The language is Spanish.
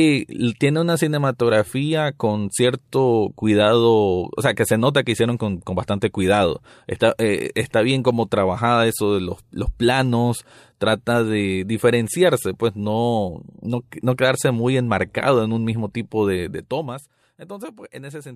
tiene una cinematografía con cierto cuidado, o sea, que se nota que hicieron con, bastante cuidado. Está, eh, está bien como trabajada eso de los, los planos, trata de diferenciarse, pues no, no, no quedarse muy enmarcado en un mismo tipo de, de, tomas. Entonces, pues en ese